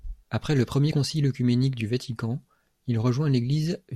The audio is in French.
Après le premier concile œcuménique du Vatican, il rejoint l'Église